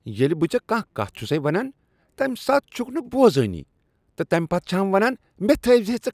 ییٚلہ بہٕ ژےٚ کانٛہہ کتھ چُھسٕے ونان تمہ ساتہٕ چھکھ نہٕ بوزانی تہٕ پتہٕ چُھ ہَم ونان مےٚ تھٲوۍزِ ژٕ